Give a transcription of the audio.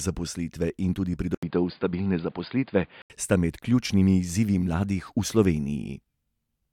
zaposlitve in tudi pridobitev stabilne zaposlitve sta med ključnimi izzivi mladih v Sloveniji.